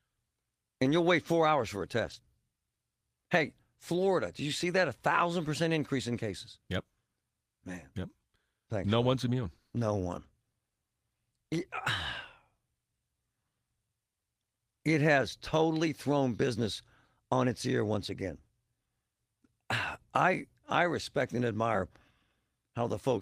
And you'll wait four hours for a test. Hey, Florida. Did you see that? A thousand percent increase in cases. Yep. Man. Yep. Thanks. No one's immune no one. It, has totally thrown business on its ear once again. I I respect and admire how the folks